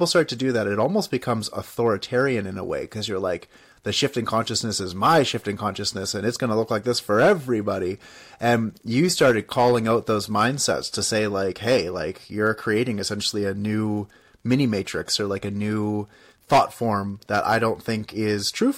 start to do that, it almost becomes authoritarian in a way because you're like, the shift in consciousness is my shift in consciousness and it's going to look like this for everybody and you started calling out those mindsets to say like hey like you're creating essentially a new mini matrix or like a new thought form that i don't think is true